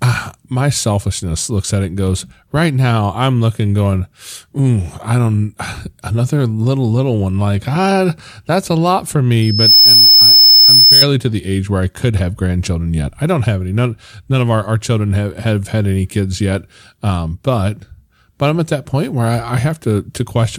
uh, my selfishness looks at it and goes, right now I'm looking going, ooh, I don't another little little one like ah that's a lot for me, but and I I'm barely to the age where I could have grandchildren yet. I don't have any. None none of our, our children have, have had any kids yet. Um, but but I'm at that point where I, I have to to question